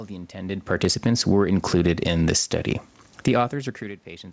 the intended participants were included in this study. The authors recruited patients